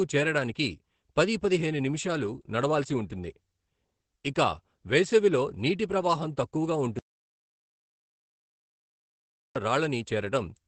చేరడానికి పది పదిహేను నిమిషాల నడవాల్సిన ఉంటుంది, ఇక వేసవిలో నీటి ప్రవాహం తక్కువగా ఉంటుంది రాళ్ళని చేరడం